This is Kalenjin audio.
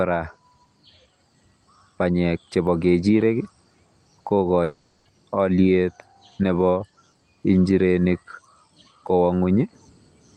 kora banyek chebo ng'echirek ii kogojin olyet njirenik kowo ny'weny ii